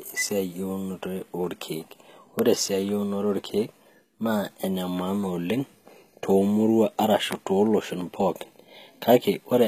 esiai orkeek. Ore esiai eunoto orkeek, naa enemaana oleng',tomuruan ashu toloshon pookin. Kake, ore